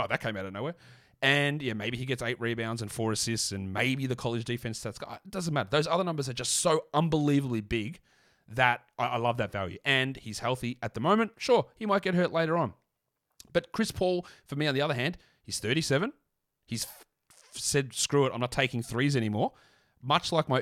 that came out of nowhere." And yeah, maybe he gets eight rebounds and four assists, and maybe the college defense stats. It doesn't matter. Those other numbers are just so unbelievably big that I, love that value. And he's healthy at the moment. Sure, he might get hurt later on. But Chris Paul, for me, on the other hand, he's 37. He's f- said, screw it, I'm not taking threes anymore much like my